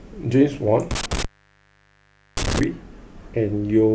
James Wong Gee and Yeo